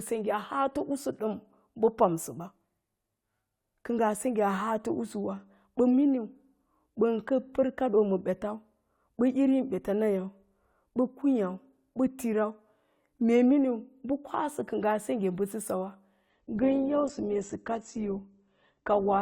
sengge a haato'usu ɗəm bə pamsəɓa. Kə ngaa sengge a haato'usu wa miniu ɓən kərkaɗoo ma betau? Noə irin ɓets nayáu bə kwííyáu, ɓə tirau, mee miniu bə kwasə ka'ngaa sengge bə səsəwa, ngən yausə mee sə kadsiyo ka woa